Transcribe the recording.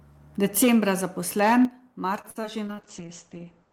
Decembra zaposlen, marca že na cesti.